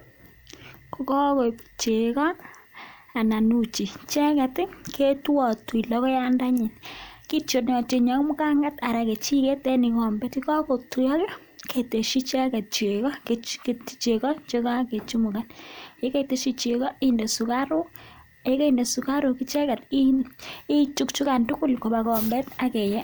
ko chegoo icheget ketonyee mgangeet aketshiii chegoo ak sugaruuk sikoanyinyitu